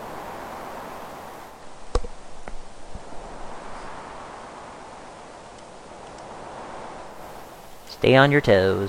Stay on your toes.